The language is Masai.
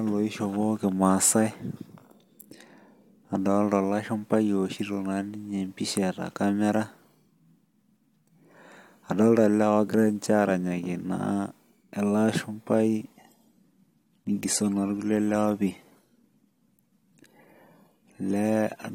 loishopo kimasai nadolta olashumbai ooshito naa ninye embisha eta kamira, adolta ilewa oogira aranyaki niche ele ashumbai , elee